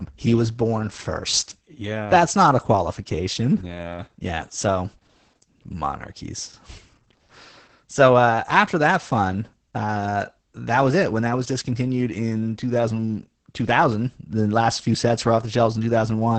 He was born first. Yeah, that's not a qualification. Yeah, yeah. So monarchies. so uh, after that fun, uh, that was it. When that was discontinued in 2000, 2000, the last few sets were off the shelves in 2001.